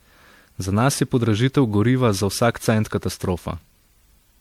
Za nas je podražitev goriva za vsak cent katastrofa.